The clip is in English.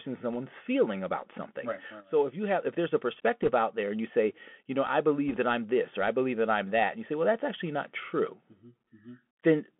in someone's feeling about something. Right, right, right. So if you have if there's a perspective out there and you say, you know, I believe that I'm this or I believe that I'm that, and you say, well, that's actually not true. Mm-hmm. Mm-hmm then